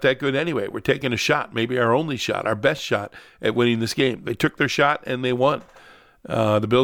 that good anyway. We're taking a shot, maybe our only shot, our best shot at winning this game. They took their shot and they won. Uh, the Bills